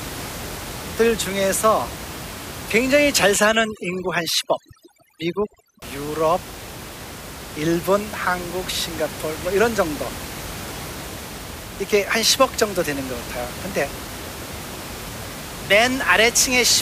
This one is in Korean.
75억들 중에서 굉장히 잘 사는 인구 한 10억 미국, 유럽, 일본, 한국, 싱가폴 뭐 이런 정도 이렇게 한 10억 정도 되는 것 같아요. 근데 맨 아래층에